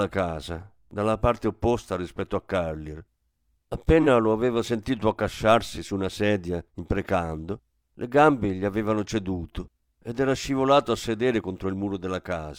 casa, dalla parte opposta rispetto a Carlier. Appena lo aveva sentito accasciarsi su una sedia, imprecando, le gambe gli avevano ceduto ed era scivolato a sedere contro il muro della casa.